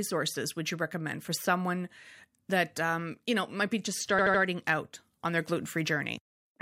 resources would you recommend for someone that um, you know might be just starting out on their gluten-free journey